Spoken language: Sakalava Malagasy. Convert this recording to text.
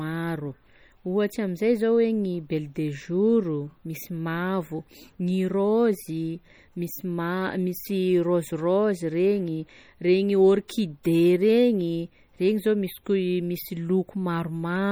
maromaro: ohatsy am'izay zao hoe gny belle de jour misy mavo, gny raozy misy ma- misy rose rose regny, regny orchidées regny, regny zao misy ko- misy loko maromaro.